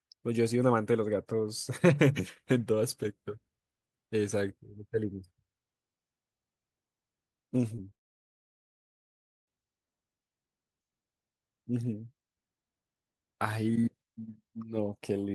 Pues yo he sido un amante de los gatos en todo aspecto. Exacto. Qué lindo. Ujú, ujú. Ay, no, qué